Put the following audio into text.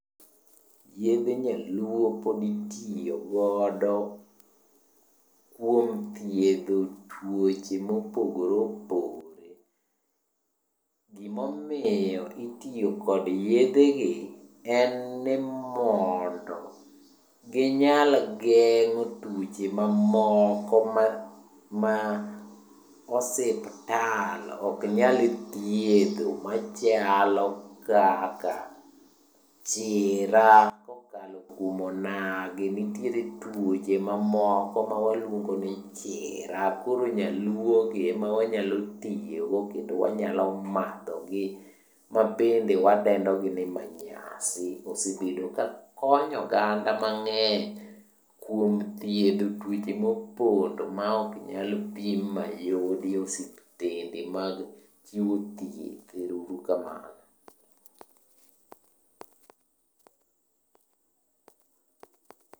Yedhe nyaluo pod itiyo godo kuom thiedho tuoche mopogore opogore. Gimomiyo itiyo kod yedhe gi en ni mondo ginyal gengo tuoche mamoko ma osiptal ok nyal thiedho machalo kaka chira kokalo kuom onagi. Nitiere tuoche mamoko mawaluongo ni chira koro nyaluo gi ema wanyalo tiyogo kendo wanyalo madhogi mabende wadendo gi ni manyasi. Osebedo ka konyo oganda mang'eny kuom thiedho tuoche mopondo ma ok nyal pim ma yudi e osiptande mag chiwo thieth. Ero uru kamano.